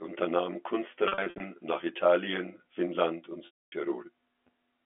unternahm Kunstreisen nach Italien, Finnland und Südtirol.